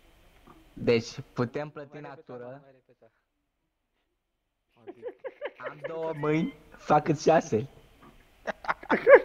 Deci, putem plăti natura? natură. Am două mâini, fac cât șase.